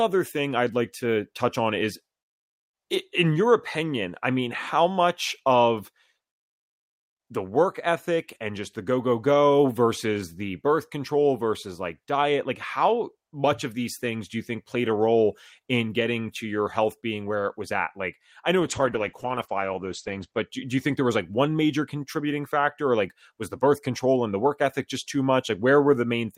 other thing I'd like to touch on is in your opinion, I mean, how much of the work ethic and just the go go go versus the birth control versus like diet like how much of these things do you think played a role in getting to your health being where it was at like i know it's hard to like quantify all those things but do, do you think there was like one major contributing factor or like was the birth control and the work ethic just too much like where were the main